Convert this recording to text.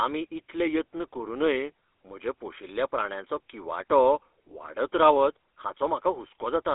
आमी इतले यत्न करूनय म्हज्या पोशिल्ल्या प्राण्याचो किंवाटो वाडत रावत हाचो म्हाका हुस्को जाता.